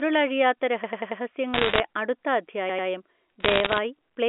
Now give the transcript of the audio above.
ചുരുളഴിയാത്ത രഹസ്യങ്ങളുടെ അടുത്ത അദ്ധ്യായം ദയവായി പ്ലേ